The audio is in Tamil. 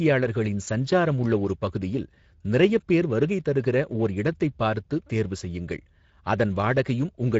வாடிக்கையாளர்களின் சஞ்சாரம் உள்ள ஒரு பகுதியில் நிறையப் பேர் வருகைதருகிற ஓர் இடத்தைப் பார்த்து தேர்வு செய்யுங்கள், அதன் வாடகையும்